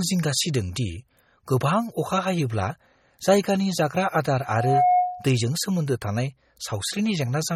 जिंगा सिदों दि गोबां अखा हायोब्ला जायगानि जाग्रा-आदार आरो दैजों सोमोन्दो थानाय सावस्रिनि जेंना